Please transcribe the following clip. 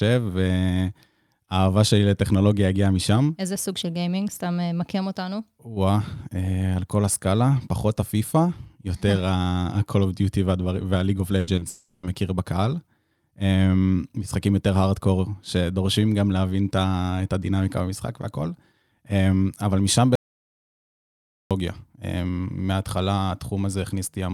ו... Uh, האהבה שלי לטכנולוגיה הגיעה משם. איזה סוג של גיימינג? סתם אה, מקם אותנו. וואה, אה, על כל הסקאלה, פחות הפיפא, יותר ה-call of duty וה-league of legends, שמכיר בקהל. אמ, משחקים יותר הארדקור, שדורשים גם להבין את הדינמיקה במשחק והכל. אמ, אבל משם לטכנולוגיה. אמ, מההתחלה התחום הזה הכניס אותי